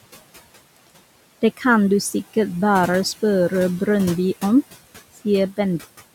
Det kan du sikkert bare spørre Brøndby om, sier Bent.